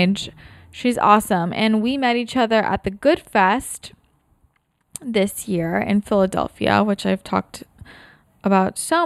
age. She's awesome. And we met each other at the Good Fest this year in Philadelphia, which I've talked about so